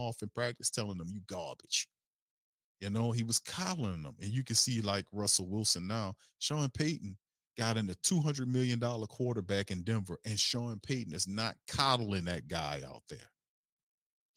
off in practice, telling him, "You garbage, you know, he was coddling them. And you can see like Russell Wilson now, Sean Payton got in a $200 million quarterback in Denver, and Sean Payton is not coddling that guy out there.